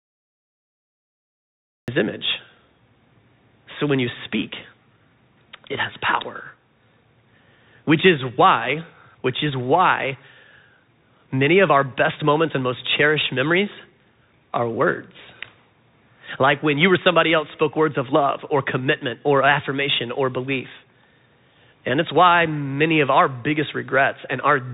his image. So when you speak, it has power. Which is why, which is why many of our best moments and most cherished memories are words. Like when you or somebody else spoke words of love or commitment or affirmation or belief. And it's why many of our biggest regrets and our